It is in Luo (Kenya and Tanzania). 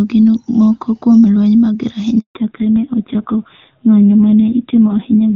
gin moko kuom lweny mager ahinya chakre ne ochako ng’anjo ma ne itimo ahinya